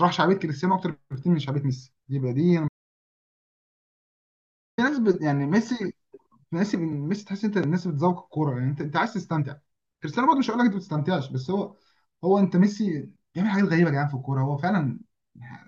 صراحه شعبيه كريستيانو اكتر بكتير من شعبيه ميسي دي بقى دي انا ناس بت يعني ميسي ميسي ميسي تحس انت الناس بتذوق الكوره يعني انت انت عايز تستمتع كريستيانو برضه مش هقول لك انت ما بتستمتعش بس هو هو انت ميسي بيعمل حاجات غريبه يا جدعان في الكوره هو فعلا